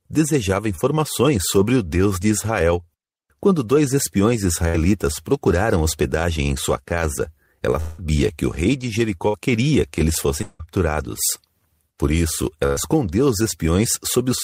desejava informações sobre o Deus de Israel. Quando dois espiões israelitas procuraram hospedagem em sua casa, ela sabia que o rei de Jericó queria que eles fossem capturados. Por isso, ela escondeu os espiões sob os